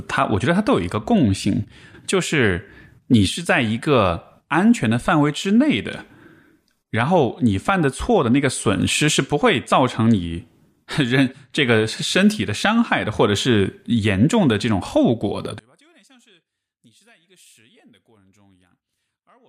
它我觉得它都有一个共性，就是你是在一个安全的范围之内的。然后你犯的错的那个损失是不会造成你 人这个身体的伤害的，或者是严重的这种后果的，对吧？就有点像是你是在一个实验的过程中一样。而我